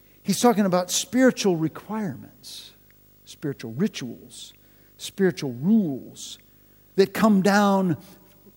He's talking about spiritual requirements, spiritual rituals, spiritual rules that come down